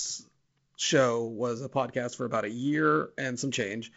show was a podcast for about a year and some change,